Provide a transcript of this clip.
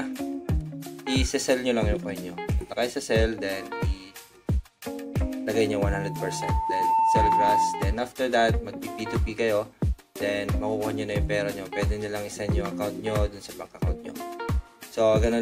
i-sell nyo lang yung coin nyo. Punta kayo sa sell, then lagay nyo 100%. Then sell grass. Then after that, mag-P2P kayo. Then makukuha nyo na yung pera nyo. Pwede nyo lang isend yung account nyo dun sa bank account nyo. So, ganun